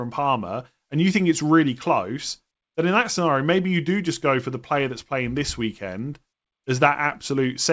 and Palmer, and you think it's really close, then in that scenario, maybe you do just go for the player that's playing this weekend as that absolute